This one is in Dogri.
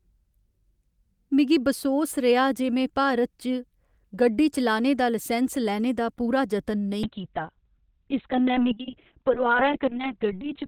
मिगी बसोस रेहा जे में भारत इच्च गड्डी चलाने दा लसैंस लैने दा पूरा जतन नेईं कीता । इस कन्नै मिगी परोआरै कन्नै गड्डी च